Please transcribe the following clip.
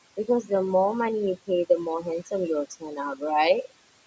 because the more money you pay the more handsome you will turn out right